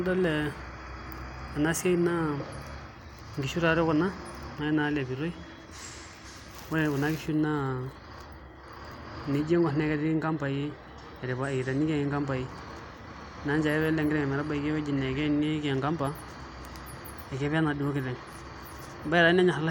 tenadol ena siai naa nkishu taatoi kuna naalepitoi ore kuna kishu naa enijo aing'orr naa ketii nkambaai eteenikiaki nkambaai naa nchoo ake pee elo enkiteng' ometabaiki ewueji naa keenieki enkamba ekepe e aduoo kiteng' ebaiki naa nenyorr olashe